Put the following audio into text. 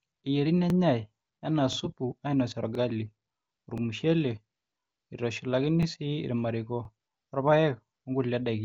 eyieri nenyai enaa subu ainosie orgali, ormushele, eitushulakini sii irmariko, irpaek onkulie daiki